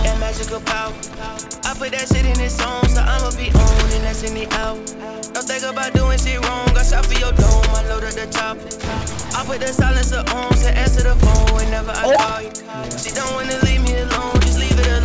That magical power. I put that shit in this song, so I'ma be on and that's in the out. Don't think about doing shit wrong. I shot for your dome, I loaded the top. I put the silencer on to answer the phone whenever I oh. call you. She don't wanna leave me alone, just leave it